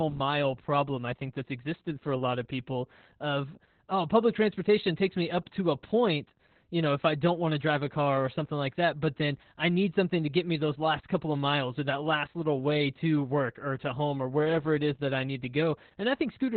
mile problem. I think that's existed for a lot of people. Of oh, public transportation takes me up to a point. You know, if I don't want to drive a car or something like that, but then I need something to get me those last couple of miles or that last little way to work or to home or wherever it is that I need to go. And I think scooters